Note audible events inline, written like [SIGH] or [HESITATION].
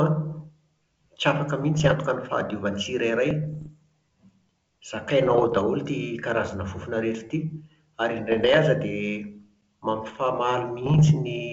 an, tsy afaka mihitsy hiantoka ny fahadiovan'ny tsirairay. Zakainao ao daholo ity karazana fofona rehetra ity. Ary indraindray aza dia [HESITATION] mampifamaly mihitsy ny